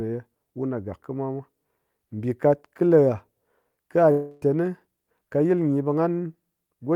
ye wun kɨgak kɨmwa mwa mbikat kɨ la ha ka̱ tani ka yilgyi ɓe nghan